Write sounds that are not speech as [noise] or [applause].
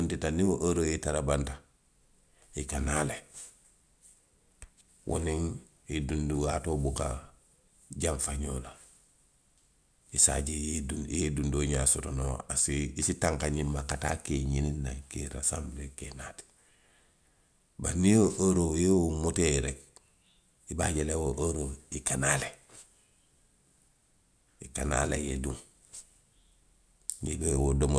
funtita niŋ wo ooroo ye i tara banta. i ka naa le, [unintelligible] buka janfa ňoo la, i se a je duŋ, i ye i dundoo ňaa soto noo, a se a si tanka ňiŋ ma ka taa ka i ňiniŋ naŋ, ka i rasanbilee ka i naati. Niŋ i ye wo ooroo i ye wo muta i ye reki, i be a je la wo ooroo, i ka naa le. I ka naa le i ye duŋ. I be